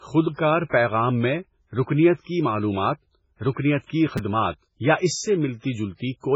خودکار پیغام میں 'رکنیت کی معلومات'، 'رکنیت کی خدمات'، یا اس سے ملتی جلتی کوئی